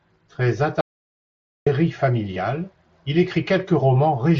Très attaché Berry familial, il écrit quelques romans